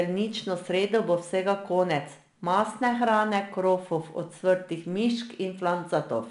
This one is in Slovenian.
pepelnično sredo bo vsega konec, mastne hrane, krofov, ocvrtih mišk in flancatov.